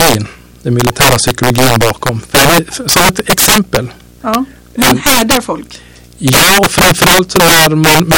den militära psykologin bakom. För, som ett exempel. Ja, man härdar folk. Ja, och framförallt så lär man